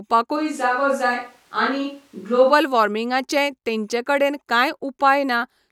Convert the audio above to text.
रावपाकूय जागो जाय आनी ग्लाॅबल वाॅर्मिंगाचेंय तेंचे कडेन कांय उपाय ना